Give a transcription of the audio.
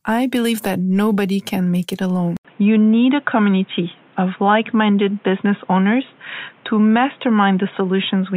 I believe that nobody can make it alone. You need a community of like minded business owners to mastermind the solutions